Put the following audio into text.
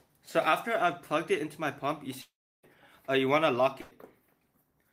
So after I've plugged it into my pump, you see uh, you want to lock it.